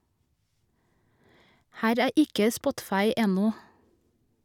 Her er ikke Spotify ennå.